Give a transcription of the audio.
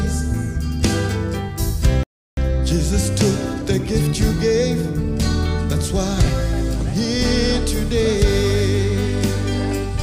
Jesus took the gift you gave. That's why I'm here today.